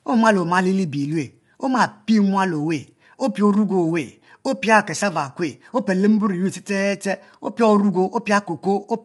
oma mal oma le libie elue oma pieh omgu owe opie cassava akue opel mborr eyue ste ste ste opie jo opie cocoa